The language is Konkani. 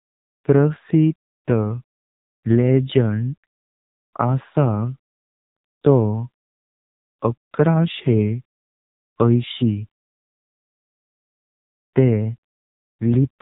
प्रसिद्ध लीजेंड आसा तो एक हजार एकशे अशीत। ते लिपों